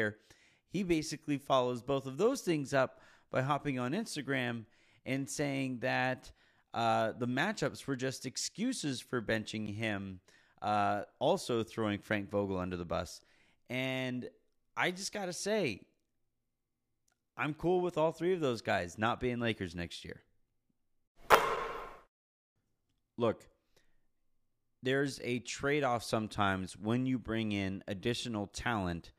beer. He basically follows both of those things up by hopping on Instagram and saying that uh, the matchups were just excuses for benching him, uh, also throwing Frank Vogel under the bus. And I just got to say, I'm cool with all three of those guys not being Lakers next year look, there's a trade off sometimes when you bring in additional talent